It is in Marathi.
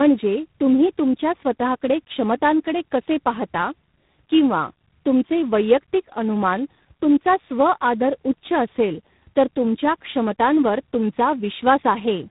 म्हणजे तुम्ही तुमच्या स्वतहाकडे क्षमतांकडे कसे पहाता किंवा तुमचे वैयक्तिक अनुमान तुमचा स्व आदर उच्च असेल तर तुमच्या क्षमतांवर तुमचा विश्वास आहे.